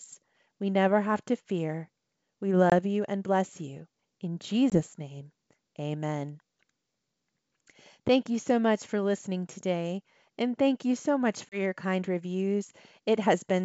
We never have to fear. We love you and bless you. In Jesus' name, amen. Thank you so much for listening today. And thank you so much for your kind reviews. It has been